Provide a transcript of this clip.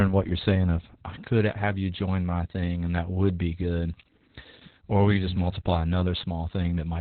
what you're saying of I could have you join my thing and that would be good. Or we just multiply another small thing that might